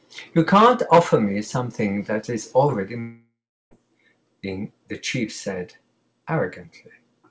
"You can't offer me something that is already the chief said, arrogantly.